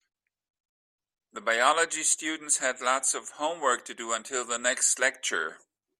The biology students had lots of homework to do until the next lecture.